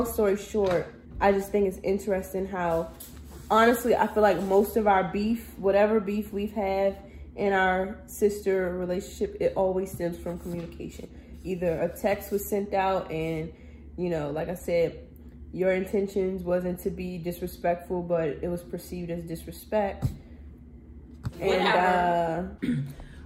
story short, I just think it's interesting how honestly, I feel like most of our beef, whatever beef we've had in our sister relationship, it always stems from communication. Either a text was sent out and, you know, like I said, your intentions wasn't to be disrespectful, but it was perceived as disrespect. Whatever. And, uh,